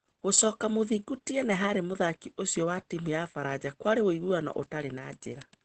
Gũcoka Mũthingu Tiene harĩ mũthaki ũcio wa timu ya Baranja kũarĩ ũiguano ũtarĩ na njĩra.